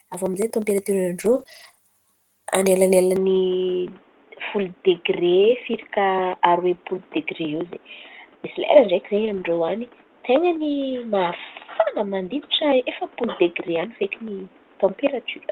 avô aminjay tamperatioran-drô an̈elan̈elan'ny folo degre firika aroe polo degre iô ze. Misy lera ndraiky zen̈y amin-drô an̈y ten̈a mafana, mandilatra ny efapolo degre an̈y zen̈y ny tamperatiora.